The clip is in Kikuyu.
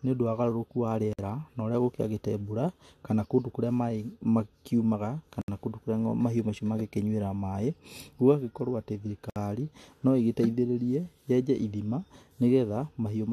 nĩ ũndũ wa ũgarũrũku wa riera na ũria kwagĩte mbura kana kũndũ kũria maĩ makĩumaga kana kũndũ kũria mahiũ mau mangĩnyuira maĩ, gũgagĩkorwo atĩ thirikari no ĩgĩteithĩrĩrie yenje irima nĩgetha mahiũ